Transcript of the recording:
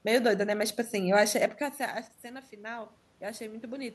Meio doida, né? Mas, tipo assim, eu achei. É porque assim, a cena final eu achei muito bonita.